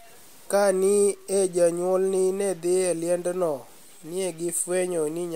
Kani e joniyuolni e dhi e lienidno, ni e gifweniyo nii